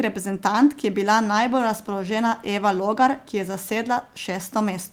reprezentantk je bila najbolj razpoložena Eva Logar, ki je zasedla šesto mesto.